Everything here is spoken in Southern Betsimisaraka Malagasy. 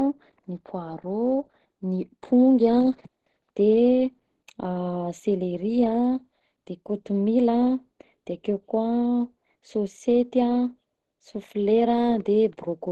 ny pongy a, de ny selery a, de ny kotomila, de akeo koa sôsety a, souflera de broccoli.